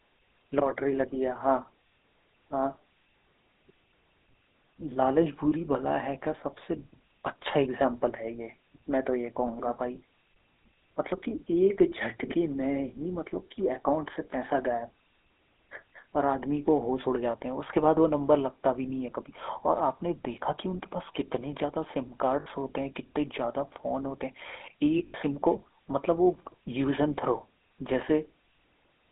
lottery लगी है हाँ हाँ लालच बुरी भला है का सबसे अच्छा एग्जाम्पल है ये मैं तो ये कहूँगा भाई मतलब कि एक झटके में ही मतलब कि अकाउंट से पैसा गायब और आदमी को होश उड़ जाते हैं उसके बाद वो नंबर लगता भी नहीं है कभी और आपने देखा कि उनके पास कितने ज़्यादा सिम कार्ड्स होते हैं कितने ज़्यादा फ़ोन होते हैं एक सिम को मतलब वो यूज एंड थ्रो जैसे